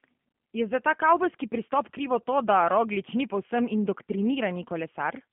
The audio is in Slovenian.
Je za ta kavbojski pristop krivo to, da Roglič ni povsem indoktrinirani kolesar?